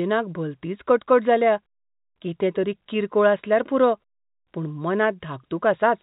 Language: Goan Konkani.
इंजिनाक भलतीच कटकट जाल्या. कितें तरी किरकोळ आसल्यार पुरो, पूण मनांत धाकधूक आसाच